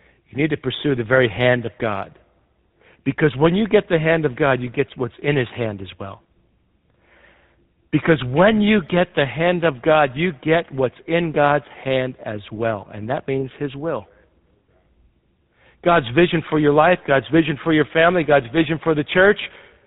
You need to pursue the very hand of God. Because when you get the hand of God, you get what's in His hand as well. Because when you get the hand of God, you get what's in God's hand as well. And that means His will. God's vision for your life, God's vision for your family, God's vision for the church